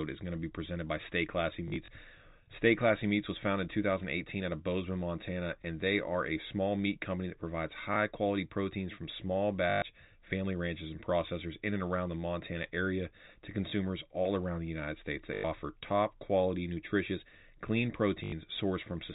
is going to be presented by Stay Classy Meats. Stay Classy Meats was founded in 2018 out of Bozeman, Montana, and they are a small meat company that provides high quality proteins from small batch family ranches and processors in and around the Montana area to consumers all around the United States. They offer top quality, nutritious, clean proteins sourced from